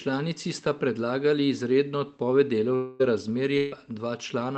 članici sta predlagali izredno odpoved delovnega razmerja, dva člana